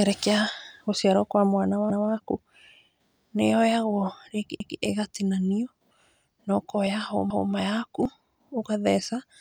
ũgĩcerehekea gũciarwo kwa mwana waku, nĩ yoyagwo ĩgatinanio, na ukoya hũma yaku ũgatheca,